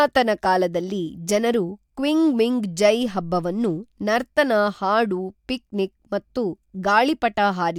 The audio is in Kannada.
ಪುರಾತನ ಕಾಲದಲ್ಲಿ ಜನರು ಕ್ವಿಂಗ್ಮಿಂಗ್ ಜೈ ಹಬ್ಬವನ್ನು ನರ್ತನ ಹಾಡು ಪಿಕ್ನಿಕ್ ಮತ್ತು ಗಾಳಿಪಟ